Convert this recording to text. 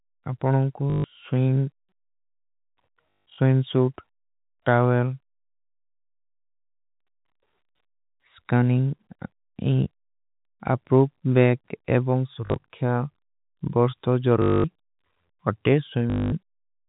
ଆପନୋଂ କୋ swimsuit towel ସ୍କାନିଂଗ। ଅପ୍ରୂପ ବେକ ଏବଂଗ ସୁରୋଖ୍ଯା ବର୍ସ୍ତ। ଜରୂରୀ ଅଟେ ସ୍ଵିମିନ